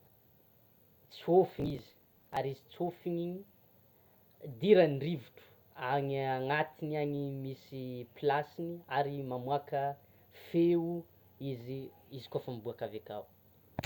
tsôfina izy ary izy tsôfiny iny hidiran'ny rivotro; any anatiny any misy place-ny ary mamoaka feo izy, izy koa fa miboaka avy akao.